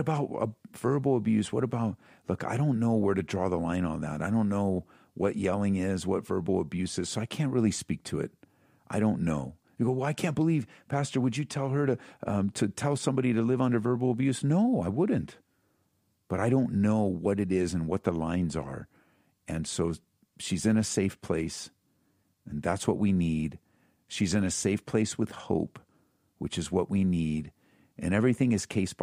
about uh, verbal abuse? What about, look, I don't know where to draw the line on that. I don't know what yelling is, what verbal abuse is, so I can't really speak to it. I don't know. You go, well, I can't believe, Pastor, would you tell her to, um, to tell somebody to live under verbal abuse? No, I wouldn't. But I don't know what it is and what the lines are. And so she's in a safe place, and that's what we need. She's in a safe place with hope, which is what we need. And everything is case